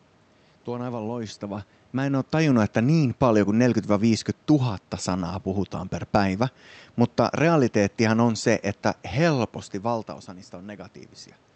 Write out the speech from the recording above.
Tuo on aivan loistava. Mä en ole tajunnut, että niin paljon kuin 40-50 000 sanaa puhutaan per päivä, mutta realiteettihan on se, että helposti valtaosa niistä on negatiivisia.